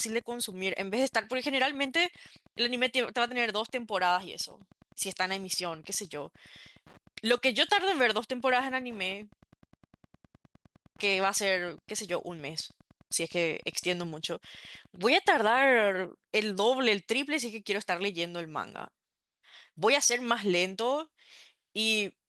de consumir en vez de estar, porque generalmente el anime te, te va a tener dos temporadas y eso, si está en emisión, qué sé yo. Lo que yo tardo en ver dos temporadas en anime, que va a ser, qué sé yo, un mes, si es que extiendo mucho. Voy a tardar el doble, el triple si es que quiero estar leyendo el manga. Voy a ser más lento y